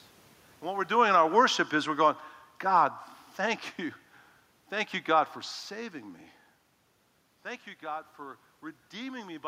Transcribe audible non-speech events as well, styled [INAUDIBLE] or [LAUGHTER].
And what we're doing in our worship is we're going, God, thank [LAUGHS] you. Thank you, God, for saving me. Thank you, God, for redeeming me by